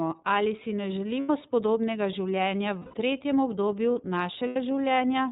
ali si ne želimo spodobnega življenja tretjem obdobju našega življenja?